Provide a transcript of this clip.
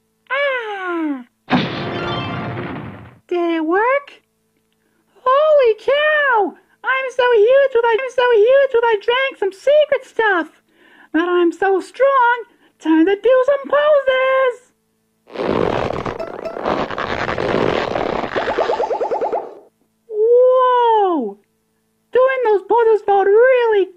Ah! Did it work? Holy cow! I'm so huge when I drank some secret stuff! that I'm so strong, Time to do some poses! Whoa! Doing those poses felt really